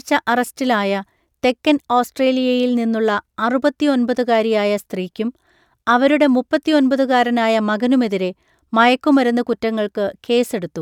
അറസ്റ്റിലായ തെക്കൻ ഓസ്‌ട്രേലിയയിൽ നിന്നുള്ള അറുപത്തിഒന്‍പതുകാരിയായ സ്ത്രീക്കും അവരുടെ മുപ്പത്തിഒന്‍പതുകാരനായ മകനുമെതിരെ മയക്കുമരുന്ന് കുറ്റങ്ങൾക്ക് കേസെടുത്തു.